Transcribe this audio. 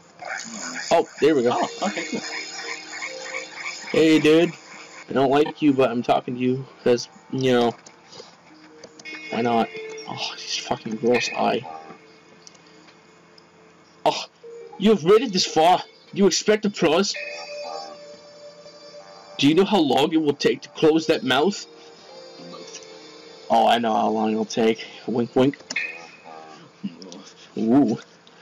Oh, there we go. Oh, okay, cool. Hey, dude. I don't like you, but I'm talking to you because, you know, why not? Oh, this fucking gross eye. Oh, you have made it this far. You expect applause? Do you know how long it will take to close that mouth? Oh, I know how long it'll take. Wink, wink. Ooh.